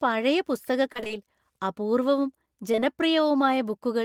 പഴയ പുസ്തകക്കടയില്‍ അപൂർവവും ജനപ്രിയവുമായ ബുക്കുകള്‍